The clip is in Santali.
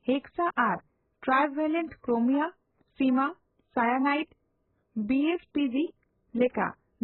ᱦᱮᱠᱥᱟ ᱟᱨ ᱴᱨᱟᱭᱵᱷᱮᱞᱮᱱᱴ ᱠᱨᱳᱢᱤᱭᱟ, ᱥᱤᱢᱟ, ᱥᱟᱭᱟᱱᱟᱤᱰ, ᱵᱤᱮᱭᱤᱡᱥᱤ ᱞᱮᱠᱟ